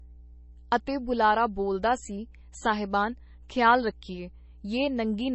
ਅਤੇ ਬੁਲਾਰਾ ਬੋਲਦਾ ਸੀ - ਸਾਹਿਬਾਨ, ਖਿਆਲ ਰਖੀਏ, ਯੇ ਨੰਗੀ